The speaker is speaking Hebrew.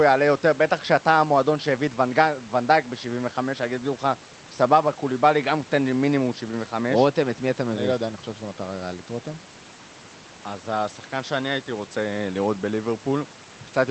יעלה יותר, בטח כשאתה המועדון שהביא את ונג... ונדייק ב-75, יגידו לך, סבבה, קוליבאלי, גם תן לי מינימום 75. רותם, את מי אתה מביא? אני לא יודע, אני חושב שזו מטרה ריאלית, רותם. אז השחקן שאני הייתי רוצה לראות בליברפול, קצת